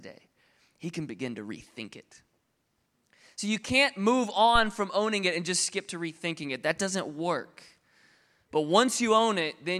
today he can begin to rethink it. So you can't move on from owning it and just skip to rethinking it. That doesn't work. But once you own it, then